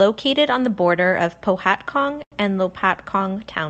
located on the border of Pohatcong and Lopatcong